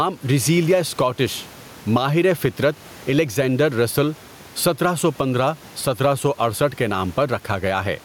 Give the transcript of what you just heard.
رسیلیا Scottish ماہر فطرت Alexander Russell سترہ سو پندرہ ستارہ سو اٹھسٹھ كے نام پر ركھا گېا ہے.